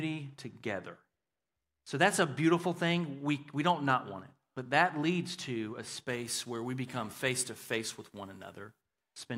together. So that's a beautiful thing. We, we don't not want it, but that leads to a space where we become face to face with one another spend